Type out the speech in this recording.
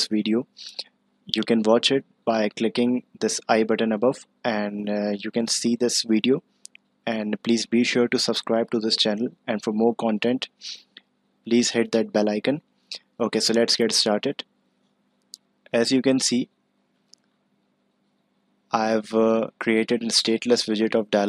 video you can watch it by clicking this i button above and uh, you can see this video and please be sure to subscribe to this channel and for more content please hit that bell icon okay so let's get started as you can see I've uh, created a stateless widget of dialog